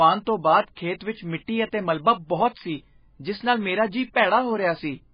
ਤੋਂ ਬਾਅਦ ਖੇਤ ਵਿੱਚ ਮਿੱਟੀ ਅਤੇ ਮਲਬਾ ਬਹੁਤ ਸੀ, ਜਿਸ ਨਾਲ ਮੇਰਾ ਜੀਆ ਭੈੜਾ ਹੋ ਰਿਹਾ ਸੀ।